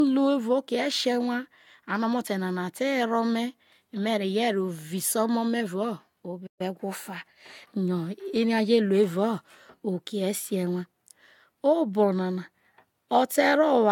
ano omote yena te were ome me rehe vi se ome me evao ewho fa yo ajo ru evao oke esenwa obonana. Ote ro̱